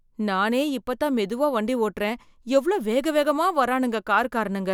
நானே இப்பத்தான் மெதுவா வண்டி ஓட்டுறேன் எவ்ளோ வேகவேகமா வரானுங்க காருக்காரனுங்க.